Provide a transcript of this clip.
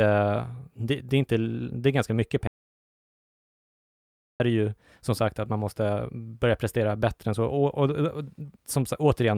det, det, är inte, det är ganska mycket pengar det ju som sagt att man måste börja prestera bättre än så. Och, och, och som sagt, återigen